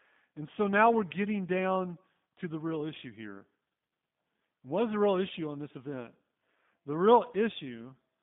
And so now we're getting down to the real issue here. What is the real issue on this event? The real issue